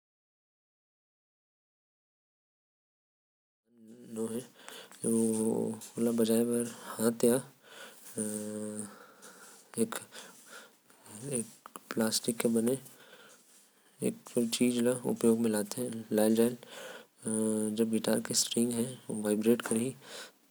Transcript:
जो गिटार है ओला बजाना भी सरल नो हे। काबर की ऐला बजाय बर हाथ या स्टिंग के इस्तेमाल करत हैं। त जब ओकर से गिटार के स्टिंग वाइब्रेट करते